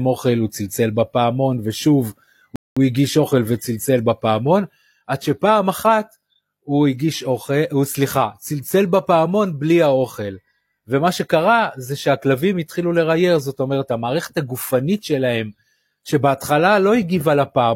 אוכל הוא צלצל בפעמון, ושוב הוא הגיש אוכל וצלצל בפעמון, עד שפעם אחת הוא הגיש אוכל, הוא סליחה, צלצל בפעמון בלי האוכל. ומה שקרה זה שהכלבים התחילו לרייר, זאת אומרת המערכת הגופנית שלהם, שבהתחלה לא הגיבה לפעמון,